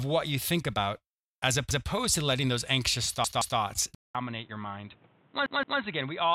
what you think about, as opposed to letting those anxious thoughts dominate your mind. Once again, we all have anxiety.